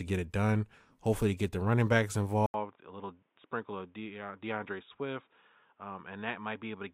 get it done. Hopefully, to get the running backs involved, a little sprinkle of De- uh, D'Andre Swift, um, and that might be able to